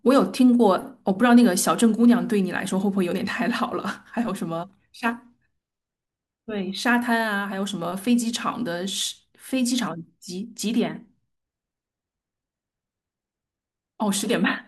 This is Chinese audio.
我有听过，我不知道那个小镇姑娘对你来说会不会有点太老了？还有什么沙，对，沙滩啊，还有什么飞机场的时，飞机场几几点？哦，十点半。